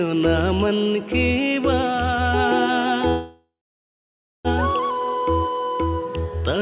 ना मन की बात